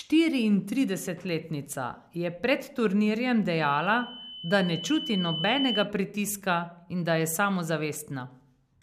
Štiriintridesetletnica je pred turnirjem dejala, da ne čuti nobenega pritiska in da je samozavestna.